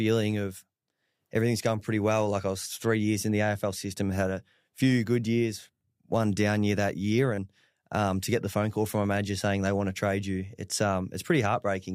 feeling of everything's going pretty well. Like I was three years in the AFL system, had a few good years, one down year that year, and um, to get the phone call from a manager saying they want to trade you, it's um, it's pretty heartbreaking.